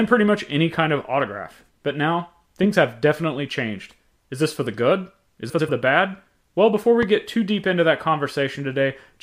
then pretty much any kind of autograph. But now, things have definitely changed. Is this for the good? Is it for the bad? Well, before we get too deep into that conversation today,